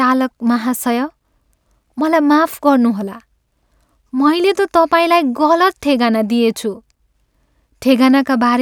चालक महाशय! मलाई माफ गर्नुहोला। मैले त तपाईँलाई गलत ठेगाना दिएछु। ठेगानाका